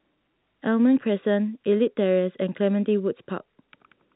Almond Crescent Elite Terrace and Clementi Woods Park